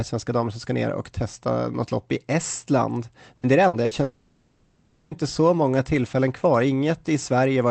svenska damer som ska ner och testa något lopp i Estland. Men det är det enda jag känner inte så många tillfällen kvar. Inget i Sverige vad